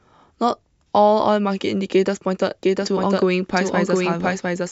not all oil market indicators pointed to ongoing price rises however